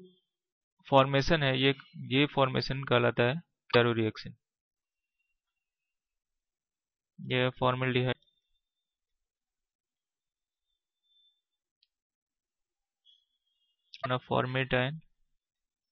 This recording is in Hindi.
फॉर्मेशन है ये ये फॉर्मेशन कहलाता है कैनिजारो रिएक्शन ये फॉर्मल डिहाइड बना फॉर्मेट आयन